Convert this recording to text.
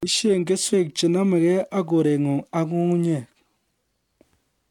Boisie keswek che nomegei ak koreng'ung ak nyung'unyek